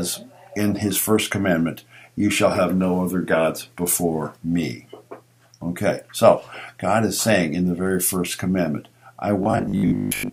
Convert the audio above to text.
in his first commandment, you shall have no other gods before me. Okay, so God is saying in the very first commandment, I want you to,